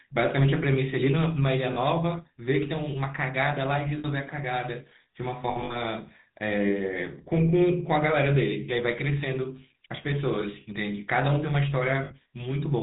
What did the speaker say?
basicamente a premissa é ali nu- numa ilha nova, ver que tem um- uma cagada lá e resolver a cagada de uma forma é, com, com, com a galera dele. E aí vai crescendo as pessoas, entende? Cada um tem uma história muito